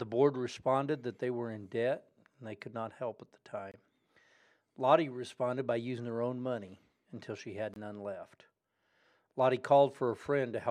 the board responded that they were in debt and they could not help at the time. Lottie responded by using her own money until she had none left. Lottie called for a friend to help